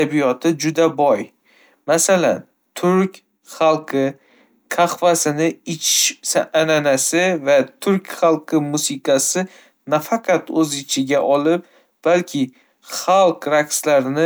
adabiyoti juda boy, Masalan, turk xalqi qahvasini ichish an'anasi va turk xalqi musiqasi nafaqat o'z ichiga olib, balki xalq raqslarini